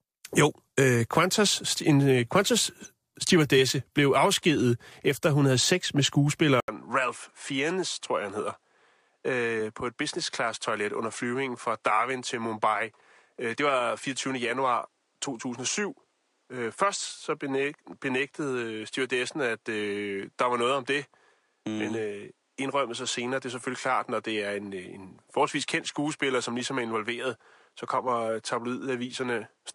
Jo, øh, Qantas, en øh, Qantas stewardesse blev afskedet, efter hun havde sex med skuespilleren Ralph Fiennes, tror jeg han hedder, øh, på et business class toilet under flyvningen fra Darwin til Mumbai. Øh, det var 24. januar 2007. Øh, først så benægtede øh, stewardessen, at øh, der var noget om det, mm. men øh, sig senere. Det er selvfølgelig klart, når det er en, øh, en forholdsvis kendt skuespiller, som ligesom er involveret, så kommer tabloidaviserne